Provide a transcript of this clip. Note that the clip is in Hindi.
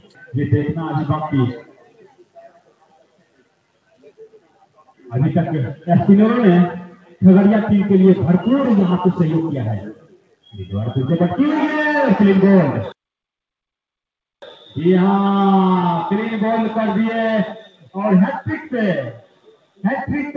ये देखना अभी बाकी अभी तक स्पिनरों ने खगड़िया टीम के लिए भरपूर यहाँ पे सहयोग किया है क्लीन बॉल कर दिए और हैट्रिक पे हैट्रिक